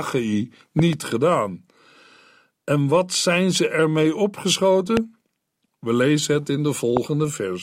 Haggai niet gedaan. En wat zijn ze ermee opgeschoten? We lezen het in de volgende verse.